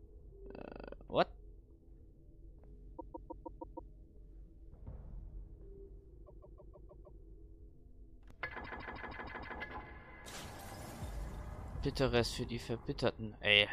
Interesse für die Verbitterten. Ey,